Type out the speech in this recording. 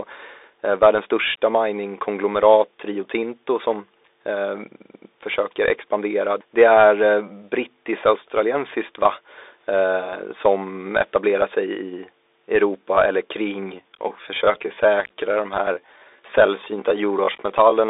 eh, världens största mining-konglomerat Rio Tinto som eh, försöker expandera. Det är eh, brittiskt-australiensiskt va? Eh, som etablerar sig i Europa eller kring och försöker säkra de här sällsynta jordartsmetallerna